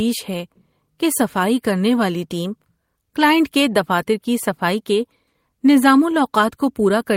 ہے کہ صفائی کرنے والی ٹیم کلائنٹ کے دفاتر کی صفائی کے نظام الاوقات کو پورا